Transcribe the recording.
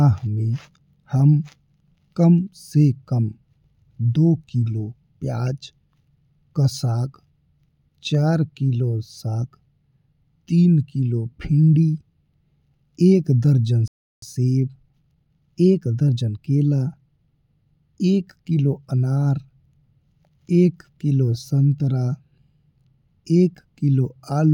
में हम कम से कम दू किलो प्याज का साग, चार किलो साग, तीन किलो भिंडी, एक दरजन सेब, एक दरजन केला, एक किलो अनार, एक किलो संतर, एक किलो आलू,